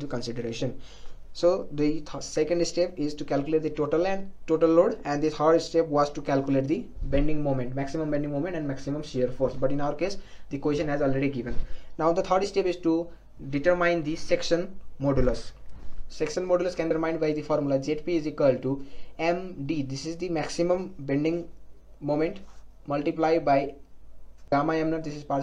consideration so the second step is to calculate the total and total load and the third step was to calculate the bending moment maximum bending moment and maximum shear force but in our case the equation has already given now the third step is to determine the section modulus section modulus can determined by the formula zp is equal to md this is the maximum bending moment multiplied by gamma m naught this is